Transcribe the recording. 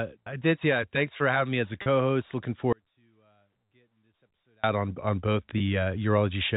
thanks for having me as a co-host. Looking forward out on on both the uh, urology show